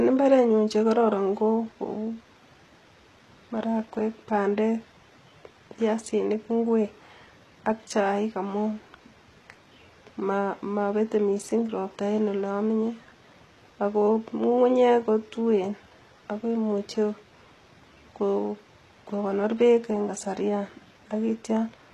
en imbarenyu che kororon ko kou, cs marakwek cs ,bandeek, piasinik ,inkwek ak chaik amun mobete misink ropta en olomenye ogo ngungunyeek kotuen ogoimuche kogonor beek en kasarian ak itio